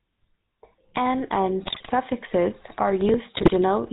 An and suffixes are used to denote